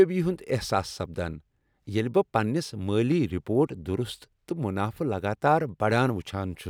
ہُند احساس سپدان ییٚلہ بہٕ پننس مٲلی رپورٹ درُست تہٕ منافہٕ لگاتار بڑان وچھان چھُس۔